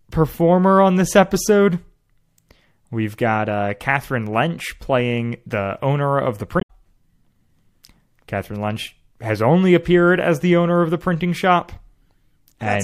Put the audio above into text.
performer on this episode. We've got uh, Catherine Lynch playing the owner of the printing Catherine Lynch has only appeared as the owner of the printing shop. That's